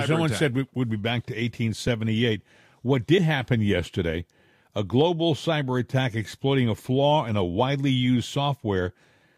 Someone attack. said we would be back to 1878. What did happen yesterday? a global cyber attack exploiting a flaw in a widely used software